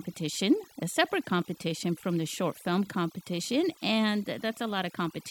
competition, a separate competition from the short film competition, and that's a lot of competition,